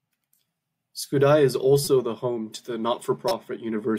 Skudai is also home to the not-for-profit university